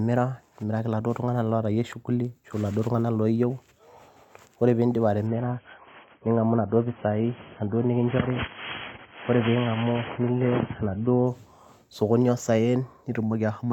atimira nilo akiraki iltunganak ootayie shuguli arashuu iladuo tung'anak ooyieu ore peeindip atimira ning'amu inaduo pisai inaduo nikinchoriatai ning'amu nilo enaduo sokoni oosaen nitumoki ashomo